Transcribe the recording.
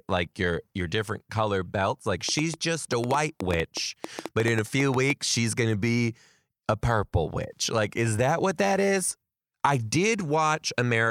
like your your different color belts. Like she's just a white witch, but in a few weeks she's gonna be a purple witch. Like, is that what that is? I did watch American